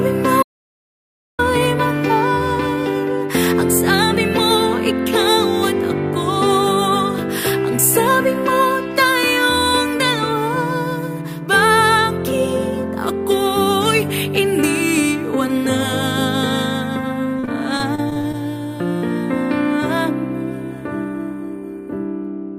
mo